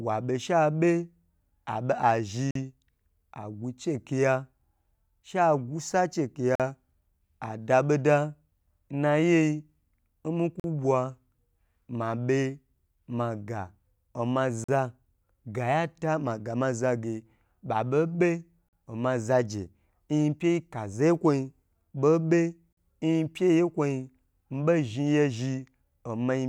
Wa be sha be abe azhi agu cheki ya she a gu sa cheki ya adaboda n naye yi nmiku bwa ma be ma ga ma za gayata maga maza ge oma zaje yi pyi kazaye kwo yi bobe nyi pyi nkwon n bo zhn ye zhi nmiyi